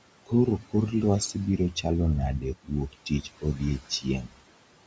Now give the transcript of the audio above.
Koro kor lwasi biro chalo nade wuok tich odiechieng'